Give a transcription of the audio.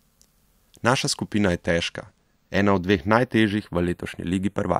Naša skupina je težka, ena od dveh najtežjih v letošnji ligi